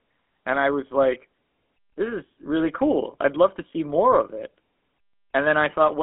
and I was like this is really cool. I'd love to see more of it. And then I thought,